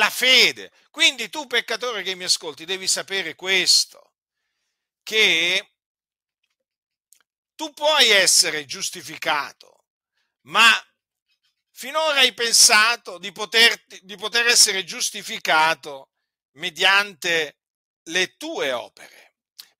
fede. Quindi tu peccatore che mi ascolti devi sapere questo, che tu puoi essere giustificato, ma Finora hai pensato di poter, di poter essere giustificato mediante le tue opere,